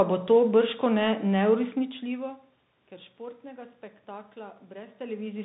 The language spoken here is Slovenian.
bo to bržkone neuresničljivo, ker športnega spektakla brez televizijskih